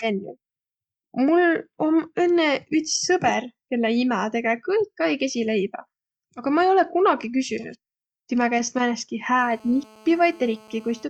tennüq. Mul om õnnõ üts sõbõr, kelle imä tege kõik aig esiq leibä, aga ma ei olõq timä käest kunagi küsünüq määnestki hääd nippi vai trikki, kuis